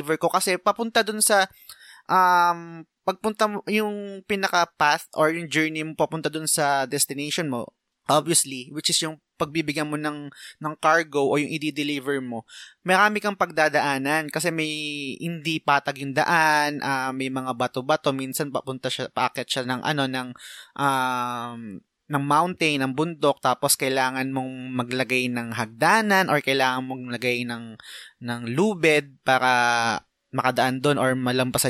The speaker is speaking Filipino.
ko kasi papunta doon sa um pagpunta mo yung pinaka path or yung journey mo papunta doon sa destination mo obviously which is yung pagbibigyan mo ng, ng cargo o yung i-deliver mo, marami kang pagdadaanan kasi may hindi patag yung daan, uh, may mga bato-bato, minsan papunta siya, paakit siya ng ano, ng um, ng mountain, ng bundok, tapos kailangan mong maglagay ng hagdanan or kailangan mong maglagay ng, ng lubed para makadaan doon or malampasan